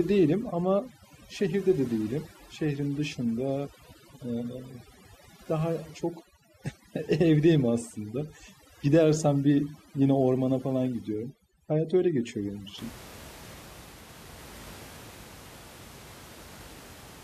değilim ama şehirde de değilim. Şehrin dışında e, daha çok evdeyim aslında. Gidersem bir yine ormana falan gidiyorum. Hayat öyle geçiyor benim için.